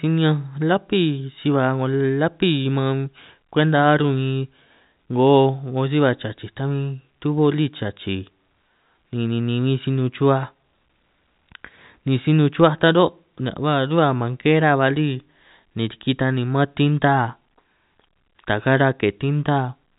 si ni'ñanj lapi si ba 'ngo lapi man kwenta arun min, 'ngo si ba chachij ta min tubo lí chachij ni ninin min si nun chuhuaj, ni si nun chuhua ta ro' nihia' ba ruba mangera ba lí ni riki ta ni man tinta, ta gara ke tinta